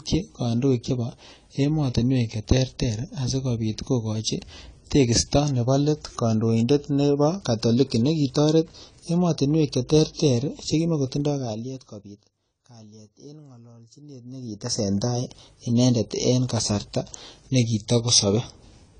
kandoik chepo ematunwek che ter ter asi kopot kokachi kekista nepo let kandoindet nepo katoliki nekitaret ematunwek che terter che ki makotindai kalyet kopit kalyet ebg' ng'alalchinet ne kitesen tai inendet en kasarta ne kitakosape .